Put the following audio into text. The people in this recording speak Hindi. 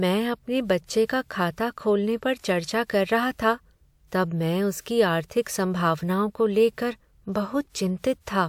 मैं अपने बच्चे का खाता खोलने पर चर्चा कर रहा था, तब मैं उसकी आर्थिक संभावनाओं को लेकर बहुत चिंतित था।